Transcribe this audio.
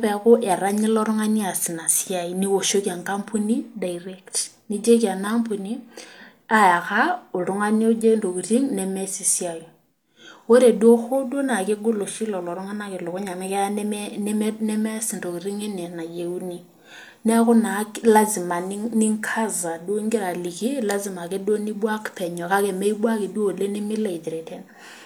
pee eku etanaya ilo tungani ees ina siai niwoshoki enkampuni direct nijoki enampuni ayaka oltungani oje ntokiting nemees esiai ,ore hoo duo naa kegol oshi lelo tunganak ilukuny amu keyau nemes ntokiting ena enayieuni neeku naa lasima naake ninkaza lasima,a nibwak penyo nimibwaaki duo oleng nimilo threaten